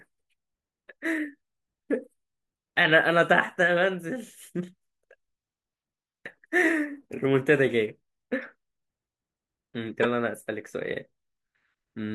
انا انا تحت يا منزل المنتدى جاي أمم، يلا انا اسالك سؤال